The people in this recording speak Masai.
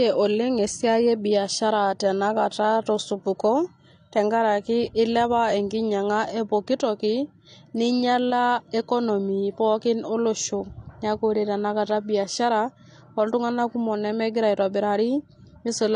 oleng esiaie biashara tenakata too supuko tenkaraki ilepa enkinyanga epooki toki ,ninyiala economy pookin olosho. Ore tenakata biashara oltunganak kumok nemegira aitobirari ,nisulaki